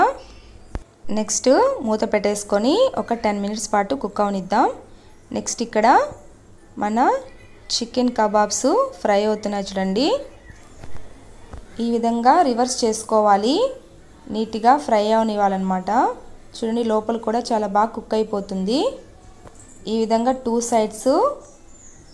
next మూత పెట్టేసుకొని ఒక టెన్ మినిట్స్ పాటు కుక్ అవనిద్దాం నెక్స్ట్ ఇక్కడ మన చికెన్ కబాబ్స్ ఫ్రై అవుతున్నాయి చూడండి ఈ విధంగా రివర్స్ చేసుకోవాలి నీట్గా ఫ్రై అవనివ్వాలన్నమాట చూడండి లోపల కూడా చాలా బాగా కుక్ అయిపోతుంది ఈ విధంగా టూ సైడ్స్